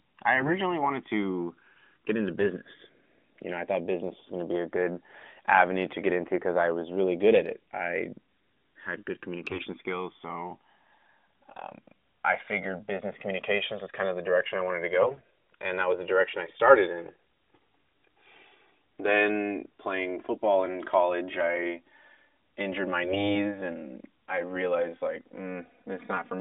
I originally wanted to get into business. You know, I thought business was going to be a good avenue to get into because I was really good at it. I had good communication skills, so um, I figured business communications was kind of the direction I wanted to go, and that was the direction I started in. Then playing football in college, I injured my knees and I realized like mm, it's not for